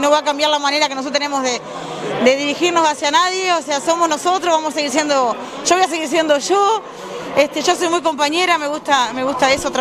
no va a cambiar la manera que nosotros tenemos de, de dirigirnos hacia nadie, o sea, somos nosotros, vamos a seguir siendo, yo voy a seguir siendo yo, este, yo soy muy compañera, me gusta, me gusta eso,